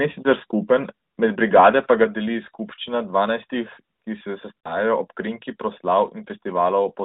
je sicer skupen, med brigade pa ga deli skupščina dvanajstih, ki se sestajajo ob krinki proslav in festivalov po